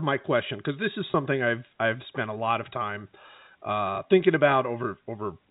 my question because this is something I've I've spent a lot of time uh, thinking about over over